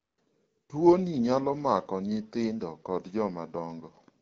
tuoni nyalo mako nyithindo kod joma dongo